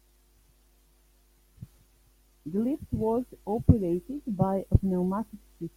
The lift was operated by a pneumatic